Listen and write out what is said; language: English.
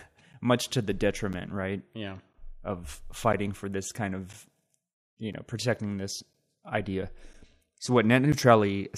much to the detriment, right? Yeah. Of fighting for this kind of, you know, protecting this idea. So what net neutrality